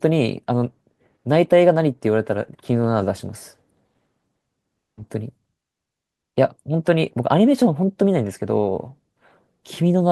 当に、あの、泣いた映画何って言われたら、君の名は出します。本当に。いや、本当に、僕アニメーション本当見ないんですけど、君の名